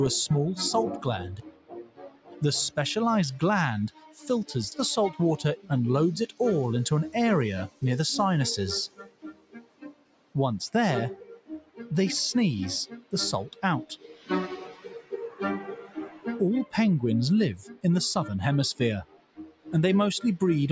a small salt gland. The specialised gland filters the salt water and loads it all into an area near the sinuses. Once there, they sneeze the salt out. All penguins live in the southern hemisphere, and they mostly breed